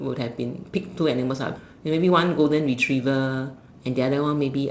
would have been pick two animals that maybe one golden-retriever and the other one maybe